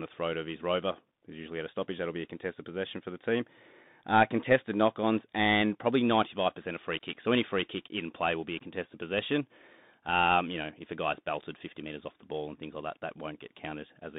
the throat of his rover. He's usually at a stoppage. That'll be a contested possession for the team. Uh, contested knock-ons and probably 95% of free kicks. So any free kick in play will be a contested possession. Um, you know, if a guy's belted 50 metres off the ball and things like that, that won't get counted as a